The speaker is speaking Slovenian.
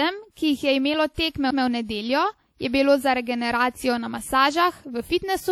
ki jih je imelo tekme v nedeljo, je bilo za regeneracijo na masažah, v fitnesu